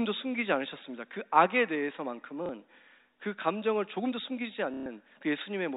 숨기지 않으셨습니다. 그 악에 대해서만큼은 그 감정을 조금도 숨기지 않는 그 예수님의